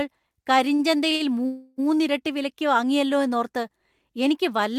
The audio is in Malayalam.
കരിഞ്ചന്തയിൽ മൂന്നിരട്ടി വിലയ്ക്ക് വാങ്ങിയല്ലോ എന്നോർത്ത് എനിക്ക്